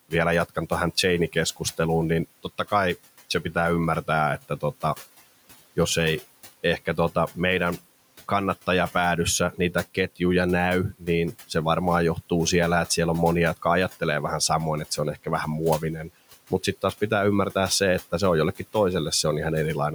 vielä jatkan tähän Chain-keskusteluun, niin totta kai se pitää ymmärtää, että tota, jos ei ehkä tota meidän kannattajapäädyssä niitä ketjuja näy, niin se varmaan johtuu siellä, että siellä on monia, jotka ajattelee vähän samoin, että se on ehkä vähän muovinen. Mutta sitten taas pitää ymmärtää se, että se on jollekin toiselle, se on ihan erilainen